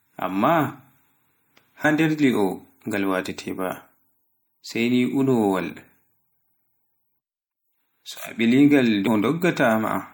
amma nder li'e ngawatete ba, sai ni unowaal, sa'a bili ngal ndoggata